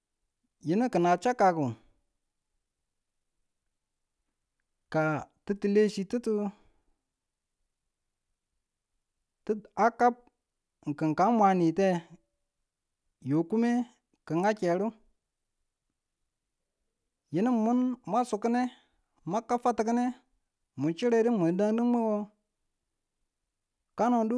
yina kina chakkuku, ka titile chi tutu ti a kab kin ka mwani te yo kumme kin ngak keru yunu mun mwa suuk kine mwa kab fatu kine mu churedu mudang du muko kano